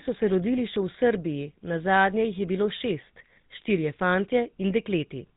so se rodili še v Srbiji, nazadnje jih je bilo šest: 'Štirje fantje in dekleti.